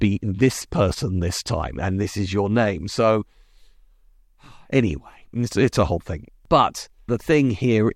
be this person this time, and this is your name. So, anyway, it's, it's a whole thing. But the thing here